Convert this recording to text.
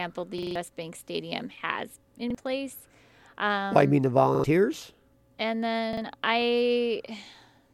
example, the U.S. Bank Stadium has in place. Um, well, I mean the volunteers. And then I,